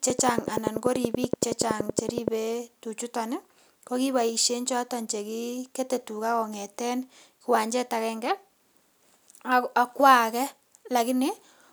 chechang anan ko ripik chechang che ribe tuchuton ko kiboishen choton che kikete tuga kong'eten uwanjet agenge akwo age lagini